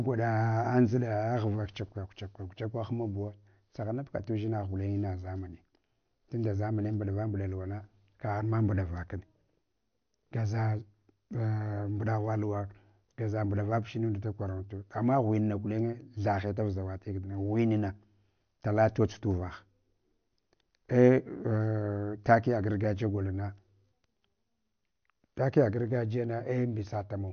gwaɗa a nʒiɗa a ghva kuchakva kuchakwa, kuchakwa hmabuwa, tsaghanabka tudʒinagh gulenye ina zamana, tunda zamaniye mbuɗava mbuɗa luwana, kaghaɗma mbuɗavakun gaza a mbuɗava luwa, gaʒa mbuɗevab chu hainunda da kwarawan tayu. Ama ghung gulnye, thahe tavza wati aghadina ghan na tala todʒtwan a’ takuya gargajiya golnana lakuya gargajiya a mbitsata maw.